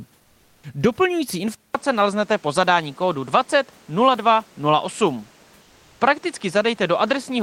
Doplňující informace naleznete po zadání kódu 20 Prakticky zadejte do adresního řádku